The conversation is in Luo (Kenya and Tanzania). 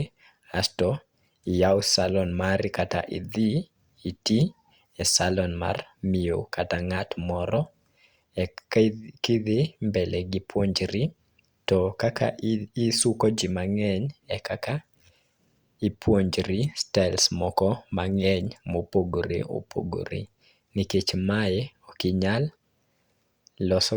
asto iyaw salon mari, kata idhi iti e salon mar miyo kata ng'at moro. Kidhi mbele gi puonjri. To kaka isuko ji mang'eny e kaka ipuonjri styles moko mang'eny mopogore opogore. Niekch mae okinyal loso